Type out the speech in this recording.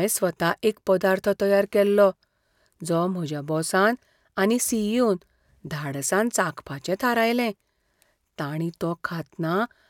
स्वता एक पदार्थ तयार केल्लो, जो म्हज्या बॉसान आनी सी. ई. ओ. न धाडसान चाखपाचें थारायलें. तांणी तो खातना